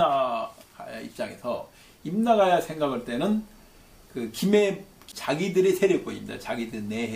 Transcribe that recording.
임나 입장에서 임나가야 생각할 때는 그 김해 자기들의 세력권입니다. 자기들